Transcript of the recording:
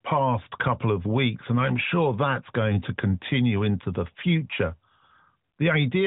past couple of weeks, and I'm sure that's going to continue into the future. The idea